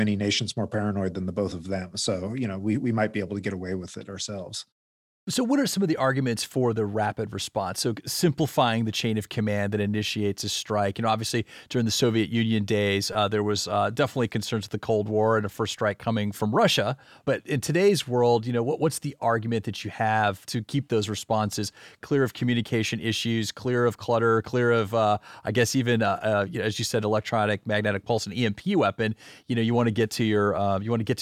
any nations more paranoid than the both of them. So, you know, we, we might be able to get away with it ourselves. So, what are some of the arguments for the rapid response? So, simplifying the chain of command that initiates a strike. You know, obviously during the Soviet Union days, uh, there was uh, definitely concerns with the Cold War and a first strike coming from Russia. But in today's world, you know, what, what's the argument that you have to keep those responses clear of communication issues, clear of clutter, clear of, uh, I guess, even uh, uh, you know, as you said, electronic magnetic pulse and EMP weapon. You know, you want to get to your um, you want to get